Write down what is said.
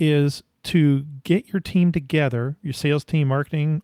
is to get your team together, your sales team, marketing,